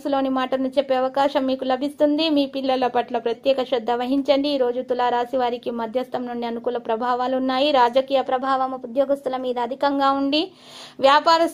మనసులోని మాటను చెప్పే అవకాశం మీకు లభిస్తుంది మీ పిల్లల పట్ల ప్రత్యేక శ్రద్ధ వహించండి ఈ రోజు తులారాశి వారికి మధ్యస్థం నుండి అనుకూల ప్రభావాలు ఉన్నాయి రాజకీయ ప్రభావం ఉద్యోగస్తుల మీద అధికంగా ఉండి వ్యాపారస్తులకు